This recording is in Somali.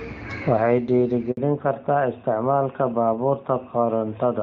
Waxay dhiirigelin kartaa isticmaalka baabuurta korontada.